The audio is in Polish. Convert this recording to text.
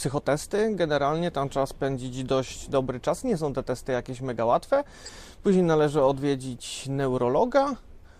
psychotesty. Generalnie tam trzeba spędzić dość dobry czas. Nie są te testy jakieś mega łatwe. Później należy odwiedzić neurologa,